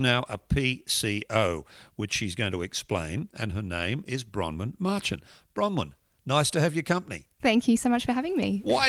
now a PCO, which she's going to explain, and her name is Bronwyn Marchant. Bronwyn, nice to have your company. Thank you so much for having me. Why